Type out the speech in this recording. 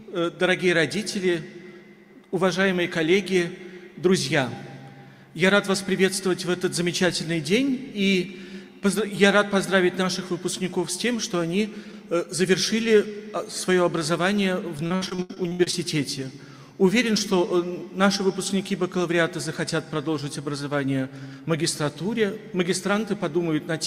э, дорогие родители, уважаемые коллеги, друзья – я рад вас приветствовать в этот замечательный день, и я рад поздравить наших выпускников с тем, что они э, завершили а, свое образование в нашем университете. Уверен, что э, наши выпускники бакалавриата захотят продолжить образование в магистратуре, магистранты подумают над